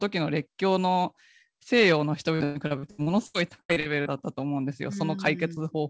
時の列強の西洋の人々に比べてものすごい高いレベルだったと思うんですよ。その解決方